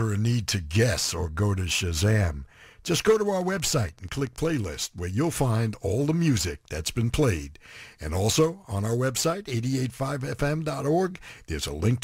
a need to guess or go to Shazam just go to our website and click playlist where you'll find all the music that's been played. And also on our website, 885fm.org, there's a link